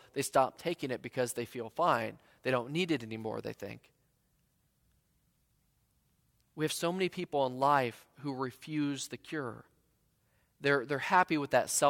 they stop taking it because they feel fine. They don't need it anymore, they think. We have so many people in life who refuse the cure. They're, they're happy with that self